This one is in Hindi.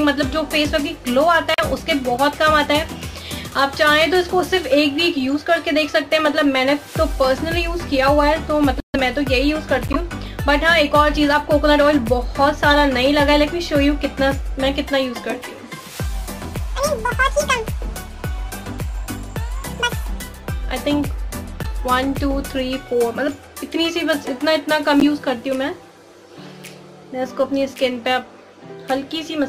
मतलब जो फेस पर की ग्लो आता है उसके बहुत काम आता है आप चाहें तो इसको सिर्फ एक वीक यूज़ करके देख सकते हैं मतलब मैंने तो पर्सनली यूज़ किया हुआ है तो मतलब मैं तो यही यूज़ करती हूँ बट हाँ एक और चीज़ आप कोकोनट ऑयल बहुत सारा नहीं लगा है लेकिन शो यू कितना मैं कितना यूज़ करती हूँ I think one two three four मतलब इतनी सी बस इतना इतना कम यूज़ करती हूँ मैं मैं इसको अपनी स्किन पे आप हल्की सी